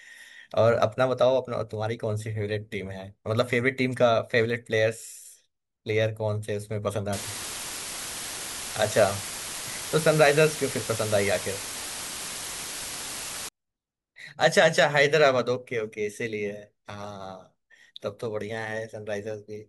और अपना बताओ अपना तुम्हारी कौन सी फेवरेट टीम है मतलब फेवरेट टीम का फेवरेट प्लेयर्स प्लेयर कौन से उसमें पसंद आते हैं अच्छा तो सनराइजर्स क्यों फिर पसंद आई आखिर अच्छा अच्छा हैदराबाद ओके ओके इसीलिए हाँ तब तो बढ़िया है सनराइजर्स भी